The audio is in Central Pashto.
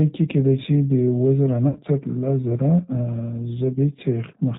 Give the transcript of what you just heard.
کې کیداس سي د اوه زره نه تر لس زره، ا، زبې څې